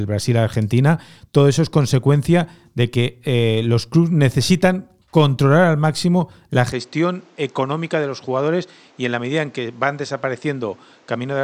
Brasil a Argentina, todo eso es consecuencia de que eh, los clubes necesitan controlar al máximo la gestión económica de los jugadores y en la medida en que van desapareciendo camino de